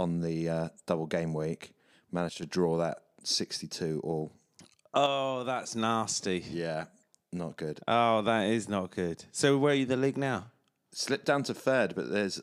on the uh, double game week. Managed to draw that sixty-two all. Oh, that's nasty. Yeah, not good. Oh, that is not good. So where are you the league now? slipped down to third, but there's